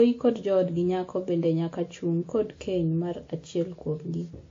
kod joodgi nyako bende nyaka chung' kod keny mar achiel kuomgi.